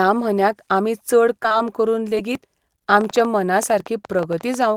ह्या म्हन्याक आमी चड काम करून लेगीत आमच्या मनासारकी प्रगती जावंक ना.